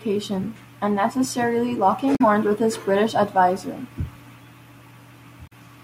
education, and necessarily locking horns with his British advisor.